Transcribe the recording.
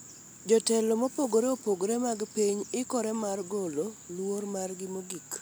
Jotelo mopogore opogore mag piny ikore mar golo luor margi mogik